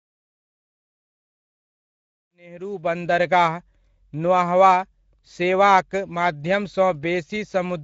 कण्डला आ जवाहरलाल नेहरू बन्दरगाह, न्हावा शेवा'क माध्यमसँ बेसी समुद्री